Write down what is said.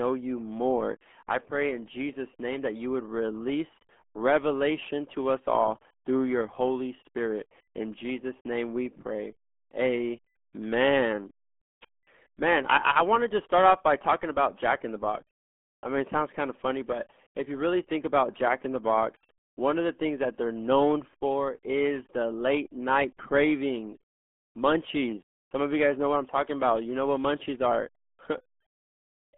you more. I pray in Jesus' name that you would release revelation to us all through your Holy Spirit. In Jesus' name we pray. Amen. Man, I, I want to just start off by talking about Jack in the Box. I mean, it sounds kind of funny, but if you really think about Jack in the Box, one of the things that they're known for is the late night cravings, munchies. Some of you guys know what I'm talking about. You know what munchies are.